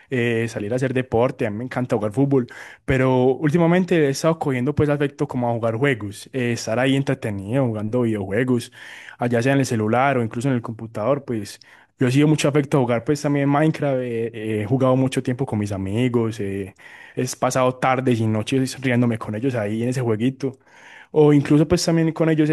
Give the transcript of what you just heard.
eh, salir a hacer deporte, a mí me encanta jugar fútbol, pero últimamente he estado cogiendo pues afecto como a jugar juegos, eh, estar ahí entretenido jugando videojuegos, allá sea en el celular o incluso en el computador, pues yo he sido mucho afecto a jugar pues también Minecraft, eh, eh, he jugado mucho tiempo con mis amigos, eh, he pasado tardes y noches riéndome con ellos ahí en ese jueguito. O incluso pues también con ellos